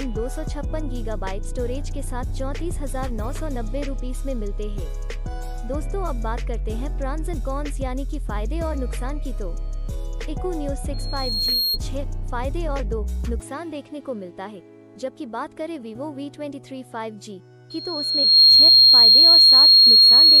दो सौ छप्पन गीगाबाइट स्टोरेज के साथ चौंतीस हजार नौ सौ नब्बे रूपीज में मिलते हैं दोस्तों अब बात करते हैं प्रॉन्स एंड कॉन्स यानी कि फायदे और नुकसान की तो iQOO Neo six five G में छह फायदे और दो नुकसान देखने को मिलता है जबकि बात करें Vivo V twenty three five G की तो उसमें छह फायदे और सात नुकसान